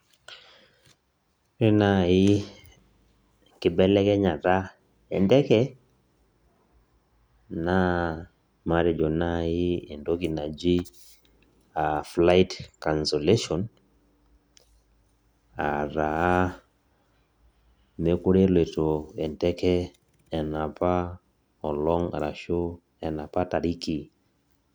Ore nai enkibelekenyata enteke, naa matejo nai entoki naji flight cancellation, ataa mekure eloito enteke enapa olong' arashu enapa tariki